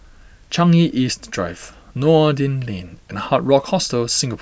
Changi East Drive Noordin Lane and Hard Rock Hostel Singapore